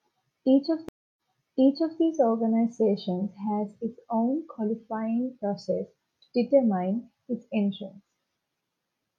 Each of these organizations has its own qualifying process to determine its entrants.